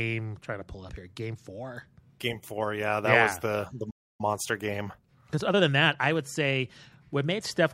game? trying to pull up here, game four. Game four, yeah, that yeah. was the the monster game. Because other than that, I would say what made Steph